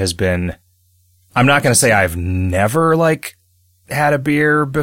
has been. I'm not going to say I've never like had a beer